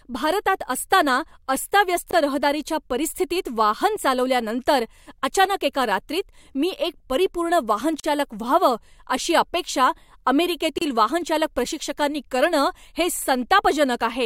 भारतात असताना अस्ताव्यस्त रहदारीच्या परिस्थितीत वाहन चालवल्यानंतर, अचानक एका रात्रीत मी एक परिपूर्ण वाहनचालक व्हावं अशी अपेक्षा अमेरिकेतील वाहनचालक प्रशिक्षकांनी करणं हे संतापजनक आहे.